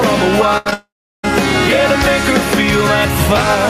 on the wild, yeah, to make her feel you that